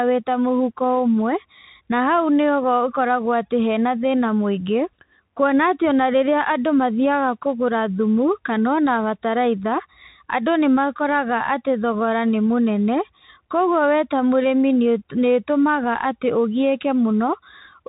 wĩ ta mũhuko ũmwe, na hau nĩho úkoragwo hena thĩna mũingĩ, kuona atĩ ona rĩrĩa andũ mathiaga kũgũra thumu kanona bataraitha, andũ nĩmakoraga atĩ thogora nĩ mũnene, koguo we ta mũrĩmi nĩ nĩtũmaga atĩ ũgiĩke mũno,